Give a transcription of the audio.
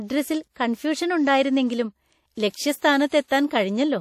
അഡ്രസ്സില്‍ കണ്‍ഫ്യൂഷന്‍ ഉണ്ടായിരുന്നെങ്കിലും, ലക്ഷ്യസ്ഥാനത്ത് എത്താൻ കഴിഞ്ഞല്ലോ!